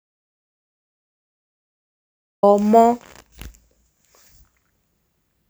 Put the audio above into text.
gĩthomo